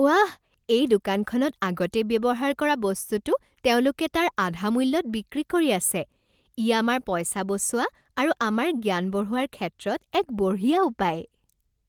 ৱাহ! এই দোকানখনত আগতে ব্যৱহাৰ কৰা বস্তুটো তেওঁলোকে তাৰ আধা মূল্যত বিক্ৰী কৰি আছে। ই আমাৰ পইচা বচোৱা আৰু আমাৰ জ্ঞান বঢ়োৱাৰ ক্ষেত্ৰত এক বঢ়িয়া উপায়।